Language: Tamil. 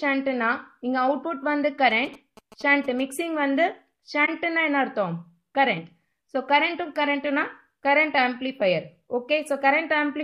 ஷண்ட்னா இங்கே அவுட்புட் வந்து கரண்ட் ஷண்ட் மிக்சிங் வந்து ஷண்ட்டுன்னா என்ன அர்த்தம் கரண்ட் ஸோ கரண்ட்டும் கரண்ட்டுனா current amplifier okay so current